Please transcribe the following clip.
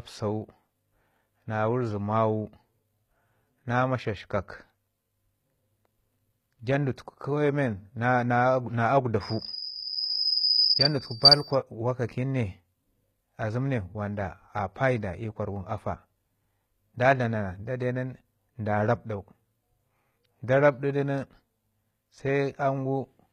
apsawu, na wurzu ma'u na mashiskak jandu tuka kawai men na- na- na akdafu jam tuku baal wakakin ne azəm ni wanda a paida i kwargun afa. Nda dlam nan da de nin nda rapdau. Da rabdu du nin senam gu